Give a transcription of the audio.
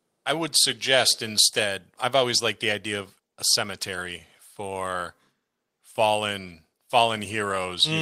I would suggest instead, I've always liked the idea of a cemetery for fallen fallen heroes. Mm-hmm. You